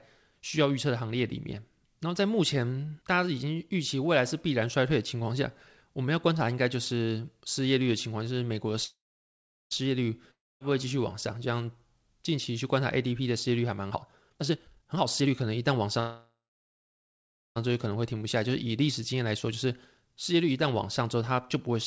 需要预测的行列里面。然后在目前大家已经预期未来是必然衰退的情况下，我们要观察应该就是失业率的情况，就是美国失业率会继续往上。这样近期去观察 ADP 的失业率还蛮好，但是很好失业率可能一旦往上就后可能会停不下来。就是以历史经验来说，就是失业率一旦往上之后，它就不会是